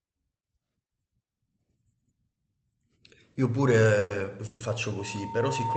Io pure eh, faccio così, però siccome ho avuto